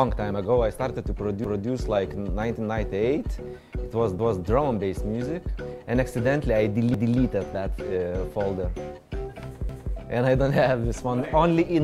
time ago. I started to produce like 1998. It was drum-based music. And accidentally I deleted that uh, folder and I don't have this one. Only in